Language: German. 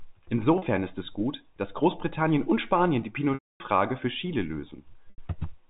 Insofern ist es gut, dass Großbritannien und Spanien die Pinochet-Frage für Chile lösen.